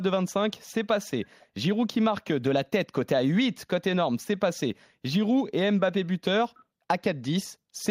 à 2,25, c'est passé. Giroud qui marque de la tête, côté à 8, côté énorme, c'est passé. Giroud et Mbappé buteur à 4,10, c'est